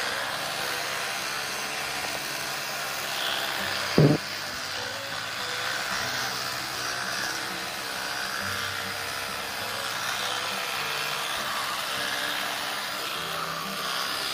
you